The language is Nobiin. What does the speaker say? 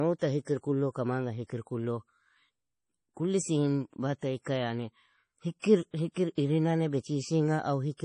auuta hikir kullo? Kaman ga hikir kullo? Kullisin bata ika yani hikir, hikir irinan bityisinga aw hikir